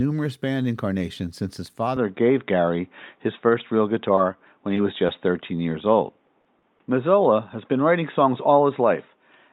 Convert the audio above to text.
numerous band incarnations since his father gave Gary his first real guitar when he was just 13 years old. Mazzola has been writing songs all his life, and